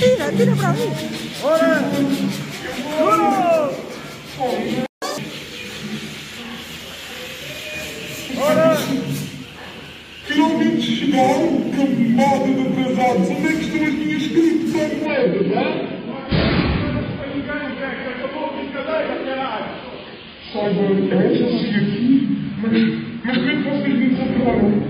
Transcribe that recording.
Atira, atira para ali! olha Bora! Ora, finalmente chegaram, cambada de atrasados. Onde é que estão as minhas criptomoedas, hã? Cyber é, Agency aqui, mas, mas como é que vocês me encontraram? Eu então,